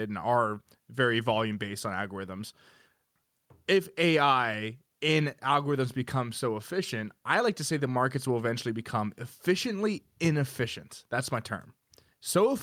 and are very volume based on algorithms. If AI in algorithms become so efficient, I like to say the markets will eventually become efficiently inefficient. That's my term. So